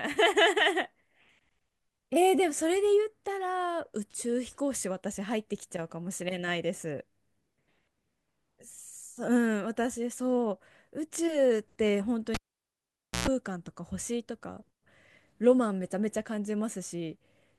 ら えー、でもそれで言ったら、宇宙飛行士私入ってきちゃうかもしれないです。そうん、私そう、宇宙って本当空間とか星とか、ロマンめちゃめちゃ感じますし、